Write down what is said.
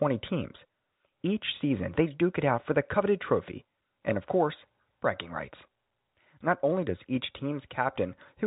20 teams. Each season, they duke it out for the coveted trophy, and of course, bragging rights. Not only does each team's captain, who